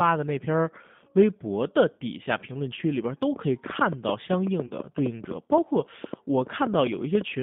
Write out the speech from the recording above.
发的那篇微博的底下评论区里边，都可以看到相应的对应者。包括我看到有一些群，